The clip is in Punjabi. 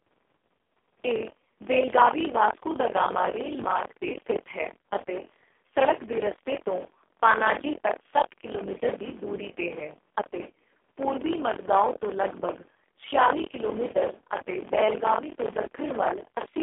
ਇਹ ਬੇਲਗਾਵੀ ਵਾਸਕੋ ਦਾ ਗਾਮਾ ਰੇਲ ਮਾਰਗ 'ਤੇ ਸਥਿਤ ਹੈ ਅਤੇ ਸੜਕ ਦੇ ਰਸਤੇ ਤੋਂ ਪਾਨਾਜੀ ਤੱਕ ਸੱਠ ਕਿਲੋਮੀਟਰ ਦੀ ਦੂਰੀ ਤੇ ਹੈ ਅਤੇ ਪੂਰਬੀ ਮਡਗਾਓਂ ਤੋਂ ਲਗਭਗ ਛਿਆਲੀ ਕਿਲੋਮੀਟਰ ਅਤੇ ਬੇਲਗਾਵੀ ਤੋਂ ਦੱਖਣ ਵੱਲ ਅੱਸੀ